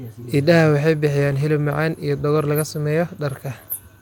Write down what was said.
Idaha waxay bixiyaan hilib macaan iyo dhogor laga sameeyo dharka.